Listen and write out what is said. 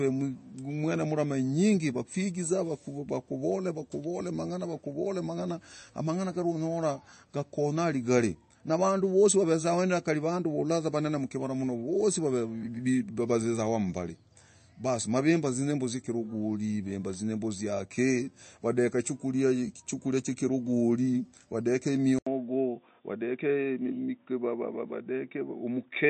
gavazaa manyingi wakwigizaa wavolah wavol mang'ana wakuvol mang'ana a mang'ana gara unyorah gakonyah ligari navanduu voosii wewezaa weneehayoo kali uulah wanene mkivarah mmnoo vihosii waw m wazizaa wammbal basi mawimbah zinyimbo yakuvolah lulagoli wembah zinyimbo ziaya kiii wedekah chukuria hirah chukuria chah kirogoli wandek miogoo wadek waaaaah wadek